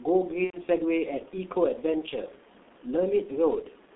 Gogreen Segway At Eco Adventure Lermit Road